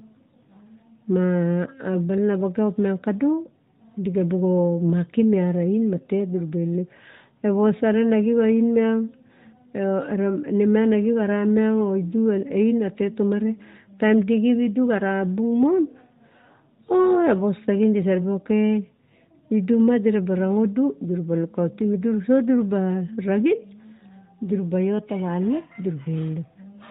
Ma lenaraga opiang ka do, digo bu makim at a oin ma tet dura ba elelep. Evos a ren na xip arei miang du a oin ma tet tomare. Taem dixip idu xara bung mon. Ok idu ma diraba lukautim idi, duraba raxin, dura ba elelep